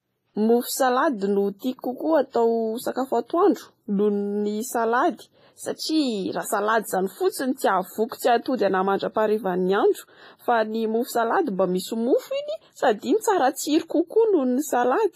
Mofo salady no tiako kokoa atao sakafo atoandro noho ny salady. Satria raha salady izany fotsiny tsy ahavoky, tsy ahatody ana mandrapaharivan'ny andro. Fa ny mofo salady mba misy mofo iny. Sady iny tsara tsiro kokoa noho ny salady.